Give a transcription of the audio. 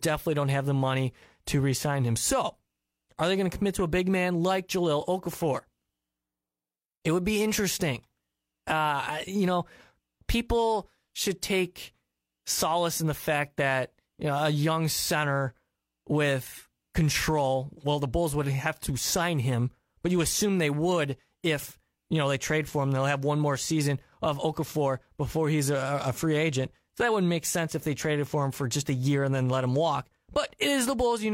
definitely don't have the money to re-sign him. So, are they going to commit to a big man like Jahlil Okafor? It would be interesting uh, you know, people should take solace in the fact that you know, a young center with control. Well, the Bulls would have to sign him, but you assume they would if you know they trade for him. They'll have one more season of Okafor before he's a, a free agent. So that wouldn't make sense if they traded for him for just a year and then let him walk. But it is the Bulls. You